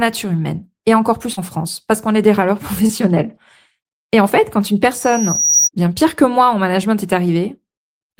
nature humaine, et encore plus en France, parce qu'on est des râleurs professionnels. Et en fait, quand une personne bien pire que moi en management est arrivée,